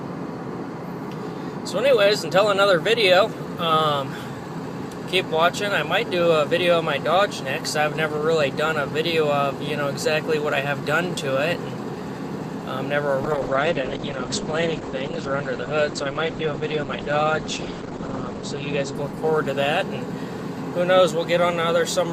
So anyways, until another video, um, keep watching. I might do a video of my Dodge next. I've never really done a video of, you know, exactly what I have done to it. And, um, never a real ride in it, you know, explaining things or under the hood. So I might do a video of my Dodge. Um, so you guys look forward to that. And who knows? We'll get on another some